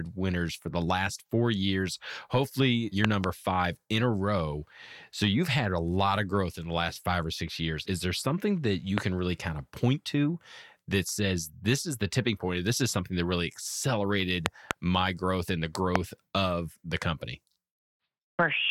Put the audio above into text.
winners for the last four years. Hopefully, you're number five in a row. So, you've had a lot of growth in the last five or six years. Is there something that you can really kind of point to that says this is the tipping point? This is something that really accelerated my growth and the growth of the company? for